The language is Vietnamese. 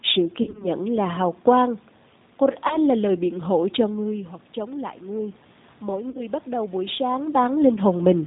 sự kiên nhẫn là hào quang. Quran là lời biện hộ cho ngươi hoặc chống lại ngươi. Mỗi người bắt đầu buổi sáng bán linh hồn mình,